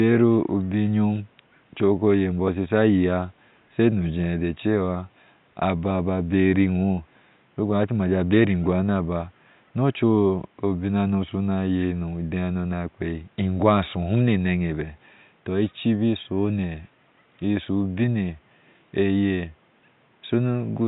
beru ubin yom cok oye bɔɔ shi sha yeya she nuje de cewa aba bac bare iwɔɔ bik aheti maje aberi igya naba no ocu usin hano sha na yea no idee shi na kpea inwe a shohum ne naŋbe, tɔ icibi ishone ishu ubin eh eye sunu